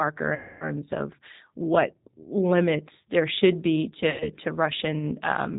marker terms of what limits there should be to to Russian um,